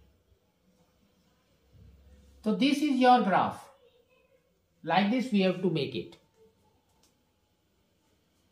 So this is your graph. Like this we have to make it